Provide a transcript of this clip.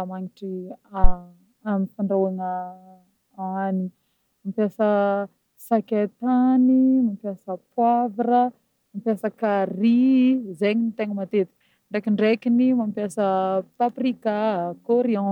magnitry amin'ny fandrahoana hanigny. Mampiasa saketany, mampiasa poivra, mampiasa carry zegny no tegna matetiky ndrekindrekiny mampiasa paprika, coriandre